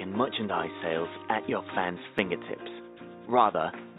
and merchandise sales at your fans' fingertips, rather